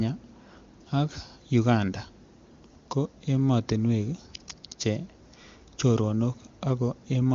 ak uganda ko emotinwek che choronok ako